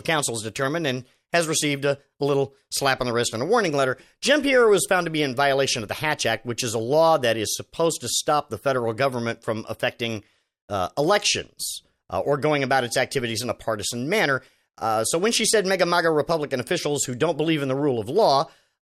Counsel has determined and has received a little slap on the wrist and a warning letter. Pierre was found to be in violation of the Hatch Act, which is a law that is supposed to stop the federal government from affecting uh, elections uh, or going about its activities in a partisan manner. Uh, so when she said mega MAGA Republican officials who don't believe in the rule of law,